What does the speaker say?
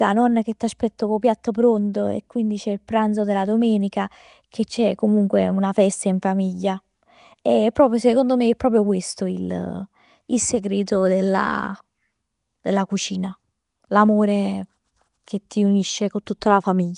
'a nonna che t'aspetta cu 'o piatto pronto e quindi c'è 'o pranzo d' 'a domenica. Che c'è comunque 'na festa in famiglia. E proprio secondo me, è proprio questo il il segreto della della cucina. L'amore che ti unisce con tutta la famiglia.